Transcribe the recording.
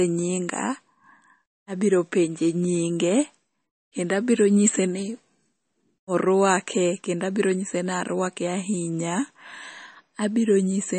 nyinga, abiro penje nyinge, kendo abiro nyise ni orwake kendo abiro nyise ni arwake ahinya. Abiro nyise